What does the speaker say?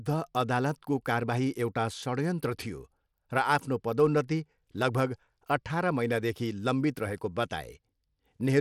अदालतको कारबाही एउटा षड्यन्त्र थियो र आफ्नो पदोन्नति लगभग अठार महिनादेखि लम्बित रहेको बताए,